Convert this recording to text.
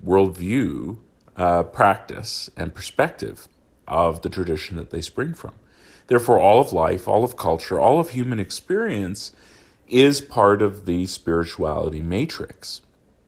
worldview uh, practice and perspective of the tradition that they spring from. Therefore, all of life, all of culture, all of human experience is part of the spirituality matrix.